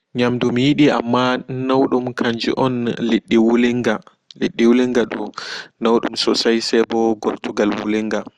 Nyamdu mi yiɗi amma naudum kanju on liddi wulinga liddi wulinga do naudum sosai seɓo gortugal wulinga.